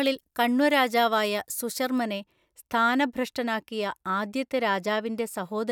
കണ്വരാജാവായ സുശർമനെ സ്ഥാനഭ്രഷ്ഠനാക്കിയ ആദ്യത്തെ രാജാവിന്‍റെ